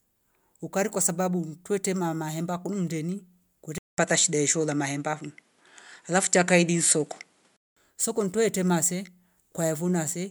ukari kwasabu mtwetwa mama hemba kunumndeni kwerenge pata shida mahembafu alafu chakaidi isoko, soko ntwete mase kwayavuna se